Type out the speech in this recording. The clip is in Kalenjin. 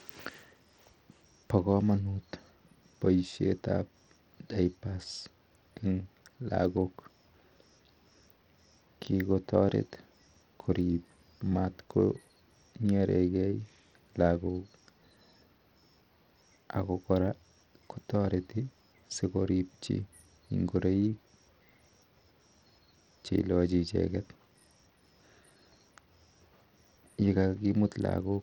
Pakamanuut poisheet ap dayapaas eng lagok kikotareet matkonyeregee lagok yakakimut lagook